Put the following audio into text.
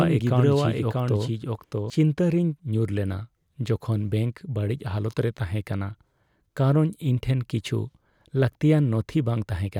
ᱨᱮᱱ ᱜᱤᱫᱽᱨᱟᱹᱼᱟᱜ ᱮᱠᱟᱣᱩᱱᱴ ᱡᱷᱤᱡ ᱚᱠᱛᱚ ᱪᱤᱱᱛᱟᱹ ᱨᱮᱧ ᱧᱩᱨ ᱞᱮᱱᱟ ᱡᱚᱠᱷᱚᱱ ᱵᱮᱝᱠ ᱵᱟᱹᱲᱤᱡ ᱦᱟᱞᱚᱛ ᱨᱮ ᱛᱟᱦᱮᱸ ᱠᱟᱱᱟ ᱠᱟᱨᱚᱱ ᱤᱧᱴᱷᱮᱱ ᱠᱤᱪᱷᱩ ᱞᱟᱹᱠᱛᱤᱭᱟᱱ ᱱᱚᱛᱷᱤ ᱵᱟᱝ ᱛᱟᱦᱮᱸ